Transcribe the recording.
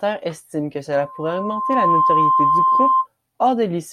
estiment que cela pourrait augmenter la notoriété du groupe hors de